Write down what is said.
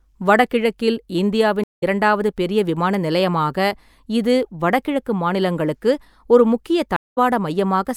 வடகிழக்கில் இந்தியாவின் இரண்டாவது பெரிய விமான நிலையமாக, இது வடகிழக்கு மாநிலங்களுக்கு ஒரு முக்கிய தளவாட மையமாக